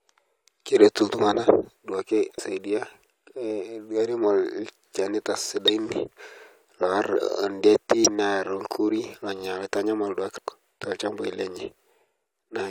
Keretuu ltung'ana duake asaidia nkiremore olchaanita sidain loarr odieti nearr lkuurii loonya lotanyamal duake too lchaambai lenye. Naa